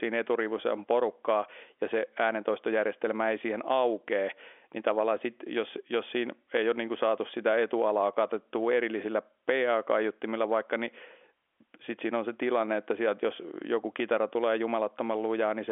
siinä eturivussa on porukkaa ja se äänentoistojärjestelmä ei siihen aukee, niin tavallaan sit, jos, jos siinä ei ole niin kuin saatu sitä etualaa katettua erillisillä PA-kaiuttimilla vaikka, niin sitten siinä on se tilanne, että sieltä jos joku kitara tulee jumalattoman lujaa, niin